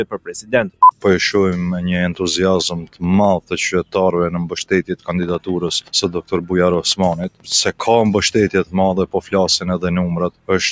për president. Po e shohim një entuziazëm të madh të qytetarëve në mbështetje të kandidaturës së doktor Bujar Osmanit, se ka mbështetje të madhe po flasin edhe numrat. Është